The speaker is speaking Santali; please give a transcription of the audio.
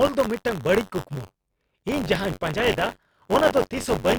ᱢᱚᱞ ᱫᱚ ᱢᱤᱫᱴᱟᱝ ᱵᱟᱹᱲᱤᱡ ᱠᱩᱠᱢᱩ ᱾ᱤᱧ ᱡᱟᱦᱟᱸᱧ ᱯᱟᱸᱡᱟᱭᱮᱫᱟ ᱚᱱᱟᱫᱚ ᱛᱤᱥᱦᱚᱸ ᱵᱟᱹᱧ